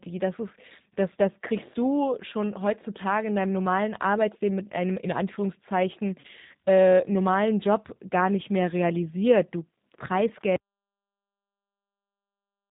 die das ist das, das kriegst du schon heutzutage in deinem normalen Arbeitsleben mit einem, in Anführungszeichen, äh, normalen Job gar nicht mehr realisiert. Du Preisgelder